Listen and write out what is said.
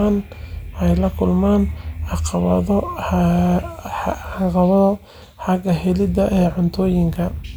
kulmaan caqabado xagga helidda cuntadooda.